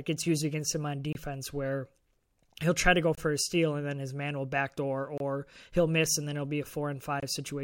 gets used against him on defense where he'll try to go for a steal and then his man will backdoor or he'll miss and then it'll be a four and five situation